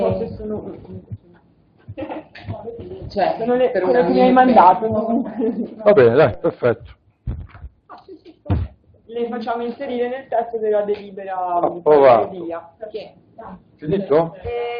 forse sono... Cioè, sono le, per una che mi hai mandato. No? Va bene, dai, perfetto le facciamo inserire nel testo della delibera oh, oh, Eh,